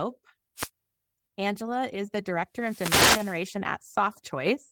Cope. Angela is the Director of Demand Generation at Softchoice.